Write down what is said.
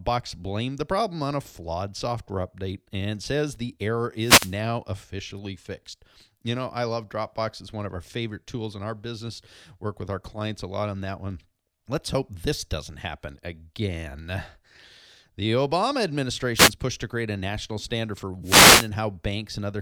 Dropbox blamed the problem on a flawed software update and says the error is now officially fixed. You know, I love Dropbox. It's one of our favorite tools in our business. Work with our clients a lot on that one. Let's hope this doesn't happen again. The Obama administration's push to create a national standard for when and how banks and other